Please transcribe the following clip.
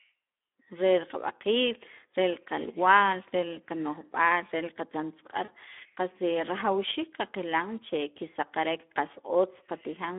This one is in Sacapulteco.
rel qabaqiil, rel qalwaal, rel qano'b'aal, rel qatzantzaq'ar qas rajawxiik qaqilan che qisaqarek qas otz qatijan